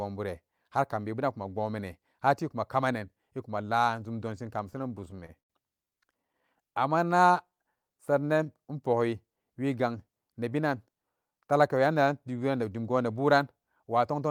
gon bure har kambebude kuma bomane hati kume kamenen inkuma laan zum donshin kamasanan busume amma na saranan inpogi wi gang nebinan talaka weyanan dim wii ne buran wa tongtong